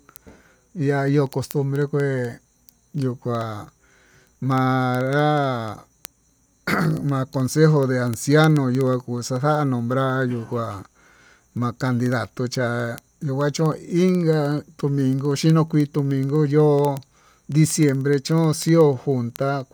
iha yo'o costumbre kué yuu kuá ma'a nrá ma consejo de anciano yo'o kuu xaxa nombra nayuu kuá ma'a candidato cha'a, nii kua chpon inka'a domingo xhinokuii domingo yo'ó diciembre chón yo'o xhión, ta'a